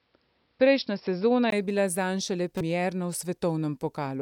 Prejšnja sezona je bila zanj šele premierna v svetovnem pokalu.